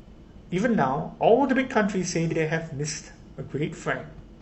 even now all the big countries say they have missed A great friend